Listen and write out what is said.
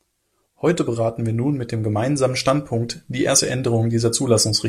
Heute beraten wir nun mit dem Gemeinsamen Standpunkt die erste größere Änderung dieser Zulassungsrichtlinie.